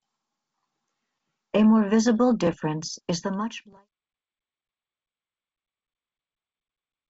A more visible difference is the much lighter barrel fitted to the Tabuk.